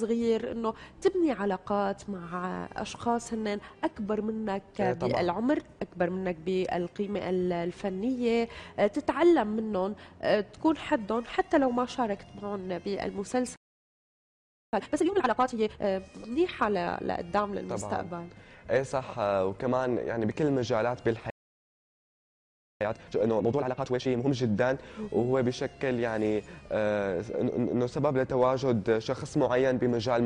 صغير انه تبني علاقات مع اشخاص هن اكبر منك إيه، بالعمر اكبر منك بالقيمه الفنيه آه، تتعلم منهم آه، تكون حدهم حتى لو ما شاركت معهم بالمسلسل بس اليوم العلاقات هي آه، منيحه لقدام للمستقبل طبعاً. اي صح وكمان يعني بكل المجالات بالحياه انه موضوع العلاقات هو شيء مهم جدا وهو بشكل يعني آه، انه سبب لتواجد شخص معين بمجال